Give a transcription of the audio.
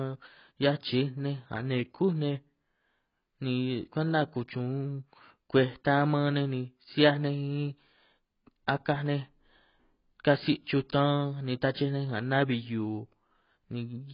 'hiaj chij nga nej nne kúj nej, ni kwenta kuchuun kwej ta maan nej ni si 'hiaj nej min akaj nej katsi chutan, ni tache nej nga na'bbi hiu ni